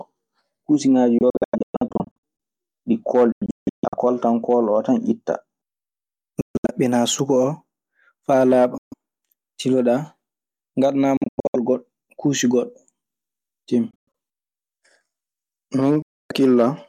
kuusiŋaaji yogaaji ana toon ɗi kool ɗi joggii a kooltan kool oo tan ittaa. Min hakkillan